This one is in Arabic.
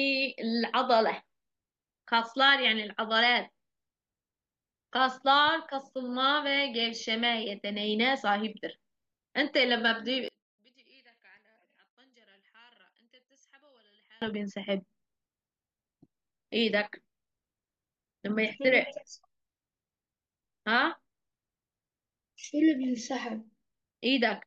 العضلة كاس لار يعني العضلات كاس كاس kasılma ve gevşeme تنينة sahiptir. أنت لما بدي بتجي إيدك على الطنجرة الحارة أنت بتسحبه ولا لحاله بينسحب؟ ايدك لما يحترق ها شو اللي بينسحب ايدك